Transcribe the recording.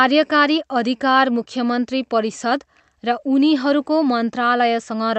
कार्यकारी अधिकार मुख्यमन्त्री परिषद र उनीहरूको मन्त्रालयसँग